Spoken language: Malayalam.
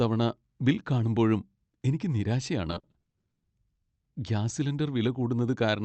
തവണ ബിൽ കാണുമ്പഴും എനിക്ക് നിരാശയാണ്. ഗ്യാസ് സിലിണ്ടർ വില കൂടുന്നത് കാരണം